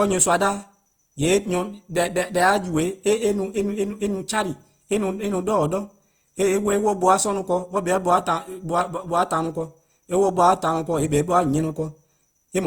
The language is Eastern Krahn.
nyorsoa 'da :yee' deh-a yubo-eh, eh no 'cheh 'dlu+, eh :ne 'doror' 'dor, :mor eh 'wluh 'o buh-a 'sororn' no ken :yee' eh kpa 'o buh-a taan no ken, :mor eh 'wluh 'o buh-a taan no ken :yee' eh kpa 'o 'buh-a nyieh no ken, eh